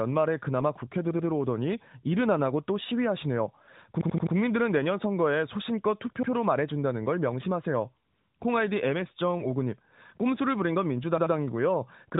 연말에 그나마 국회 들어오더니 일은 안 하고 또 시위하시네요. 국민들은 내년 선거에 소신껏 투표로 말해준다는 걸 명심하세요. 콩아이디 MS정오구님. 꼼수를 부린 건 민주당이고요.